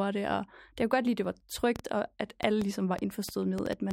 gjorde det. Og det var godt lige, det var trygt, og at alle ligesom var indforstået med, at man